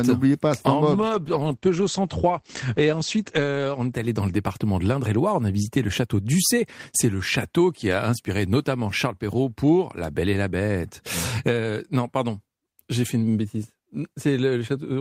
n'oubliez pas, en Peugeot 103. Et ensuite, euh, on est allé dans le département de l'Indre-et-Loire, on a visité le château d'Ussé. C'est le château qui a inspiré notamment Charles Perrault pour La Belle et la Bête. Euh, non, pardon, j'ai fait une bêtise. C'est le, euh, château,